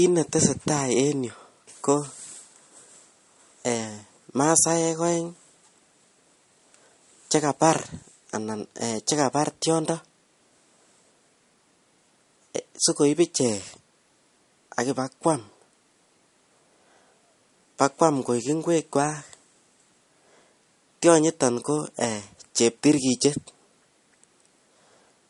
kiit netesetai en yu ko eeh masaek oeng chegabaar anan chegabaar tyondo sigoib ichek ak ibakwaam akwaam koek ngweek kwaak, tyoniton ko cheptirgichet